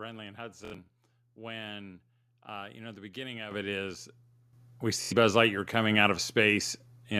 Renly and Hudson when uh, you know the beginning of it is we see Buzz Lightyear coming out of space, you